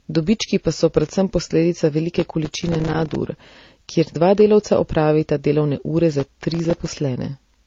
Dobički pa so predvsem posledica velike količine nadur, kjer dva delavca opravita delovne ure za tri zaposlene.